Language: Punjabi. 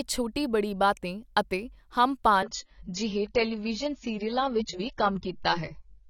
ਛੋਟੀ ਬੜੀ ਬਾਤੇਂ' ਅਤੇ 'ਹਮ ਪਾਂਚ' ਜਿਹੇ ਟੈਲੀਵਿਜ਼ਨ ਸੀਰੀਅਲਾਂ ਵਿੱਚ ਵੀ ਕੰਮ ਕੀਤਾ ਹੈ।